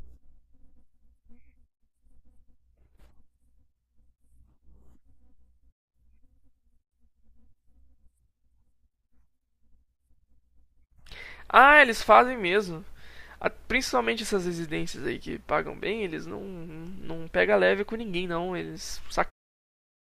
ah, eles fazem mesmo. Principalmente essas residências aí que pagam bem, eles não, não pega leve com ninguém, não. Eles sacaneia mesmo, sabe?